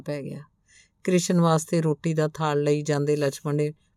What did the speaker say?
ਪੈ ਗਿਆ ਕ੍ਰਿਸ਼ਨ ਵਾਸਤੇ ਰੋਟੀ ਦਾ ਥਾਲ ਲਈ ਜਾਂਦੇ ਲਛਮਣ ਨੇ